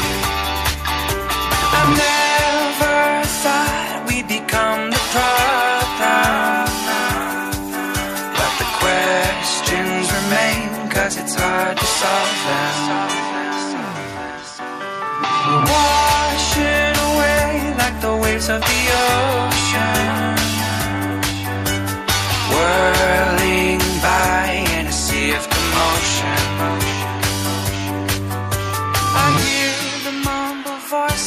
I never thought we'd become the problem. But the questions cause it's hard to solve them washing away like the waves of the ocean Whirling by in a sea of commotion I hear the mumble